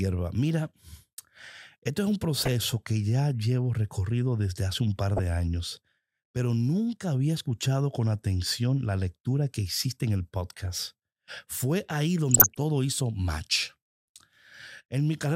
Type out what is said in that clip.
sierva, mira, esto es un proceso que ya llevo recorrido desde hace un par de años, pero nunca había escuchado con atención la lectura que hiciste en el podcast. Fue ahí donde todo hizo match. En mi carrera